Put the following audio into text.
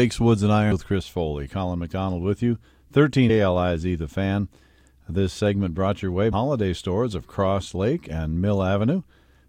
Lakes, Woods, and Irons with Chris Foley. Colin McDonald with you, 1380 KLIZ The Fan. This segment brought your way holiday stores of Cross Lake and Mill Avenue.